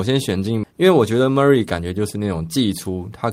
先选进 因为我觉得 Murray 感觉就是那种季出，他